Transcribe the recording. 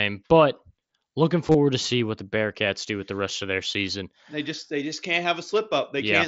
Dame, but looking forward to see what the Bearcats do with the rest of their season. They just they just can't have a slip up. They yeah. can't